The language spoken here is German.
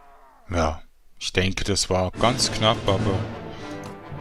denke, das war ganz knapp, aber